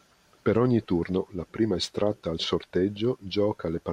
Per ogni turno la prima estratta al sorteggio gioca le